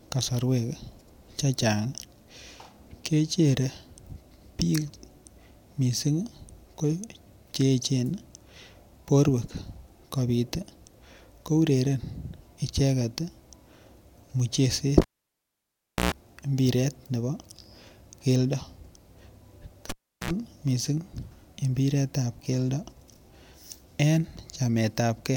kasarwek Che Chang kechere bik mising ko Che echen borwek kobit ko ureren icheget mucheset mpiret ab keldo mising mpiret ab keldo en chameetapgei